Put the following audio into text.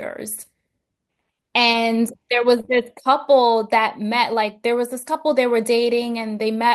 years. And there was this couple that met, like, there was this couple they were dating, and they met